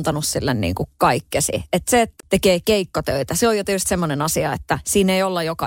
antanut sille niin kuin kaikkesi. Että se, että tekee keikkatöitä, se on jo tietysti semmoinen asia, että siinä ei olla joka